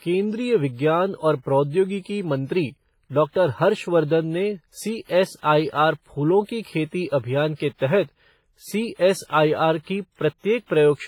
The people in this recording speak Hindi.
केन्द्रीय विज्ञान और प्रौद्योगिकी मंत्री डॉक्टर हर्षवर्धन ने सीएसआईआर फूलों की खेती अभियान के तहत सीएसआईआर की प्रत्येक प्रयोगशाला